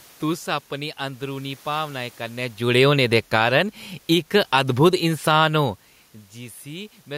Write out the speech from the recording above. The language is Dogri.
तुस अपनी अंदरूनी भावनाएं कन्नै जुड़े दे होने कारण इक अद्‌भुत इन्सान ओ जिस्सी में